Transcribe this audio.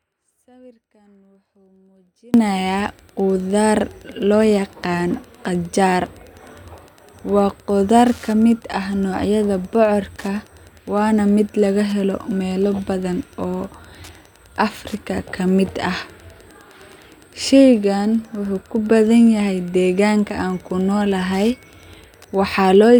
mujinaya, quthar lo yaqanoh qajaar , wa quthar kamit ah nocyatha bocorka Wana meet laga heloh meela bathan oo Afrika kameet ah, sheyagan waxu kubathanyah degan, deganga an kunolahay, waxa lo